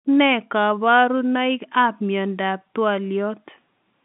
Tos nee kabarunoik ap miondop twolyot?